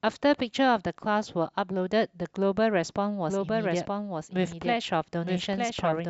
after picture of the class were uploaded the global response was immediate with pledges of donations pouring